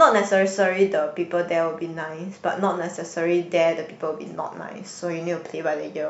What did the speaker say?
not necessary the people there will be nice but not necessary there the people will be not nice so you need to play by the ear